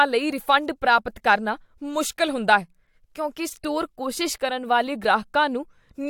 ਲਈ ਰਿਫੰਡ ਪ੍ਰਾਪਤ ਕਰਨਾ ਮੁਸ਼ਕਲ ਹੁੰਦਾ ਹੈ ਕਿਉਂਕਿ ਸਟੋਰ ਕੋਸ਼ਿਸ਼ ਕਰਨ ਵਾਲੇ ਗ੍ਰਾਹਕਾਂ ਨੂੰ